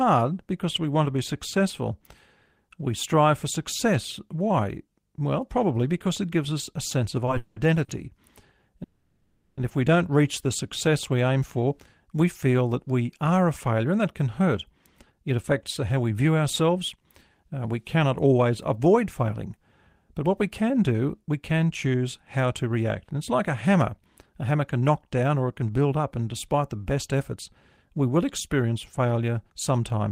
hard because we want to be successful. We strive for success. Why? Well, probably because it gives us a sense of identity. And if we don't reach the success we aim for, we feel that we are a failure, and that can hurt. It affects how we view ourselves. Uh, we cannot always avoid failing, but what we can do, we can choose how to react. And it's like a hammer. A hammer can knock down or it can build up, and despite the best efforts, we will experience failure sometime.